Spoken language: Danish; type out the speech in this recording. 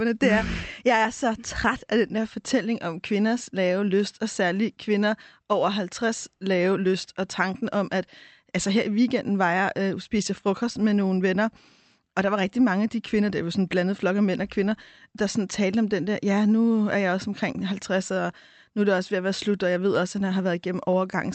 det er, jeg er så træt af den der fortælling om kvinders lave lyst, og særligt kvinder over 50 lave lyst, og tanken om, at altså her i weekenden var jeg øh, spiste frokost med nogle venner, og der var rigtig mange af de kvinder, der var sådan blandet flok af mænd og kvinder, der sådan talte om den der, ja, nu er jeg også omkring 50, og nu er det også ved at være slut, og jeg ved også, at når jeg har været igennem overgang,